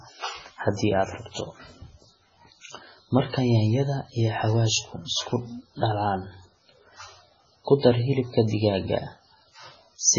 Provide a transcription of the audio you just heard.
haddii aad rabto. Marka yaanyada iyo xawaashku ay isku dhalaalaan, ku dar hilibka digaagga. Si